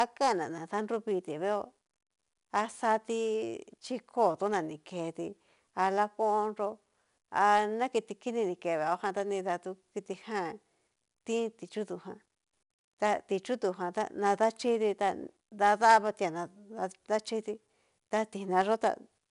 akan'na na danruviti veeó, axati xhikoo toña ni keetí, alakondró ana kitikini ni ke veeó jan tá ta nida tu kitijan tin ti'chutu jan, ta ti'chutu jan ta na dachiti ta dadavatia no dachiti ta tina yó ta